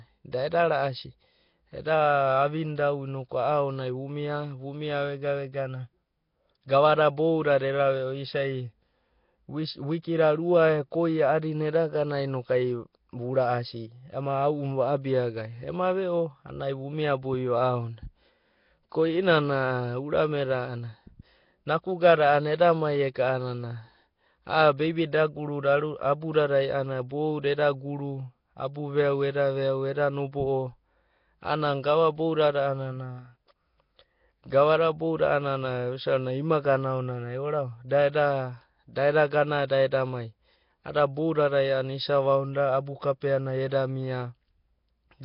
da eda ra’asi, eda avinada ao nai noku eda mia gegana vegana gava da boudada eda veo naku, at list mi ki da rua e koi eda gana noku vura’asi ema aounai ava abi a gave, rema veo a’anana ai vunia boio a’a aonai, ko i’inana a’anana urame da naku gada eda mai eka’ana nai a’a bebi da eda guru da abuda dai eda guru, eda veau eda nobo. o, a’nana gava da boudadai, gava da boudadai a’anana imaga da ao dada, oraora da eda gana, da eda mai, a’ada da boudadai a’anana isa vaono da abukapea nai eda mia,